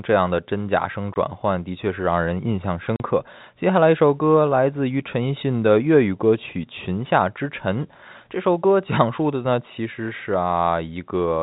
这样的真假声转换，的确是让人印象深刻。接下来一首歌来自于陈奕迅的粤语歌曲《裙下之臣》。这首歌讲述的呢，其实是啊一个